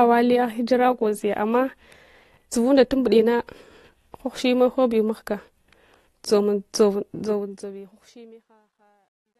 waliya hijira gwoziya amma dzuvunda tumbudina ghaghush ime ghobi maghaga dzomun dzov dzovul ghwaghushime haha